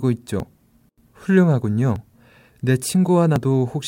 있죠. 훌륭하군요. 내 친구와 나도